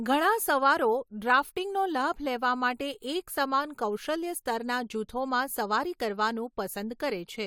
ઘણા સવારો ડ્રાફ્ટિંગનો લાભ લેવા માટે એકસમાન કૌશલ્ય સ્તરના જૂથોમાં સવારી કરવાનું પસંદ કરે છે.